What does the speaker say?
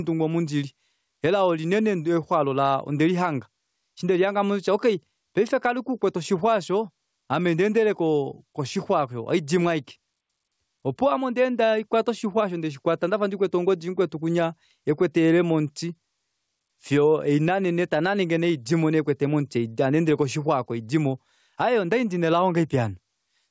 omu ndili ilao linene exwa aalo ondelihanga ame ohaiti okey paife kala ashike ukwete oshixwa aasho ame ndeendele koshixwa aasho ohandidimo ashike opuwo ame onda enda ndikwete ongodi mukwetu kunya ekwetelele momuti fiyo tananenge nee haidimo handendele koshixwa asho haidimo aaye ondali ndina elao ngahelipi hano